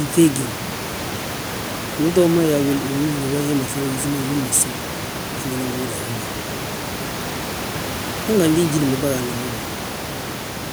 yíŧe gini ndu uto ma yaa wil wi ma húri yaa wi yaa fana yíŧi ma wii ma súm, he mada ŋóoda a hú ma. Hanganti jíli ma bâgaadna bommu,